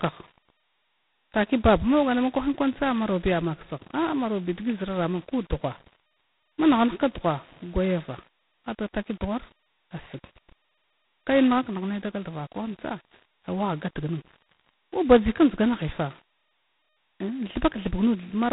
takiya a, baba mabaga nabag na, kwanin tsa ai marabuya a a marobi dgi ʒrara amung ko dugha ma nuha nuhg kogha gayav a atagar taki dughar asg kainhak nhag nai dagalda vakwahn tsa nwa ha gatn wabadʒ kdʒganahifa thubk thubg nud kdʒganah